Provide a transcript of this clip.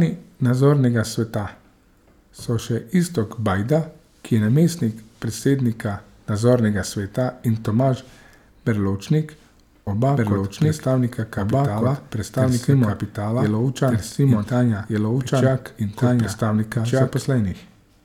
nadzornega sveta so še Iztok Bajda, ki je namestnik predsednika nadzornega sveta, in Tomaž Berločnik, oba kot predstavnika kapitala, ter Simon Jelovčan in Tanja Pečjak kot predstavnika zaposlenih.